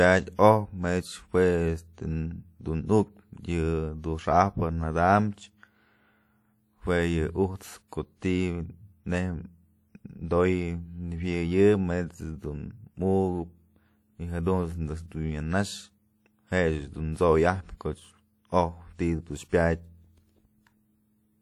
pyad oj manytë jue dun nukyë yë dun xa'ajpë nadamchë jue yë ujt's ko'o nejyë toyëp nëjuëyë manyt's dun ukëp y jedunt's dun nëkx nya nax jëch dun t'soyap koch oj ti'i dun pyadë.